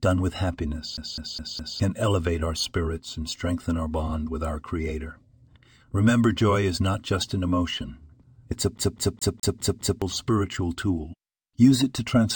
done with happiness can elevate our spirits and strengthen our bond with our Creator. Remember, joy is not just an emotion, it's a spiritual tool. Use it to transform